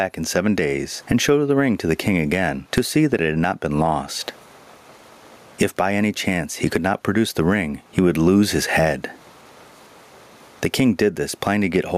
back in seven days and show the ring to the king again to see that it had not been lost. If by any chance he could not produce the ring, he would lose his head. The king did this, planning to get hold